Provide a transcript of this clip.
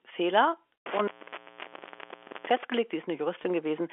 Fehler. festgelegt, sie ist eine Juristin gewesen,